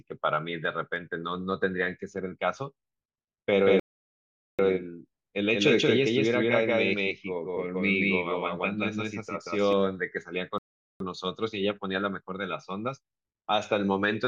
que para mí de repente no, no tendrían que ser el caso, pero el, el hecho de que ella estuviera acá en México conmigo, aguantando esa situación de que salía con nosotros y ella ponía la mejor de las ondas, hasta el momento